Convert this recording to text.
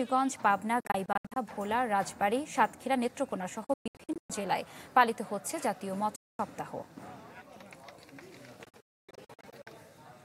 মুন্সীগঞ্জ পাবনা গাইবান্ধা ভোলা রাজবাড়ী সাতক্ষীরা নেত্রকোনা সহ বিভিন্ন জেলায় পালিত হচ্ছে জাতীয় মৎস্য সপ্তাহ